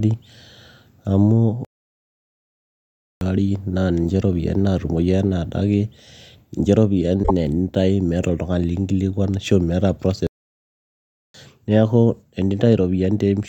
amu mshwari naa ninche iropiyiani naatumoi enaa adake ninche ropiyiani naa enintai meeta oltung'ani likinkilikuan ashu meeta process neeku enintai iropiyiani te